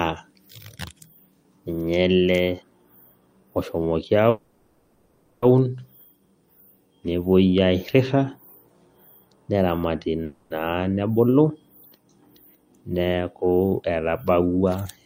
ninye ele oshomoki aaun nepuoi airira neramari naa nebulu neeku etabawua